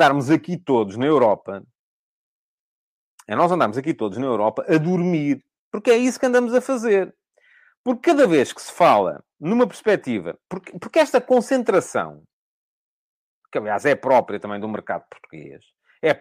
andarmos aqui todos na Europa, é nós andarmos aqui todos na Europa a dormir, porque é isso que andamos a fazer. Porque cada vez que se fala numa perspectiva, porque, porque esta concentração, que aliás é própria também do mercado português, é